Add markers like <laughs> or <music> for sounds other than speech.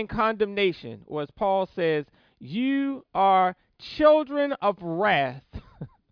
and condemnation, or as Paul says, you are children of wrath. <laughs>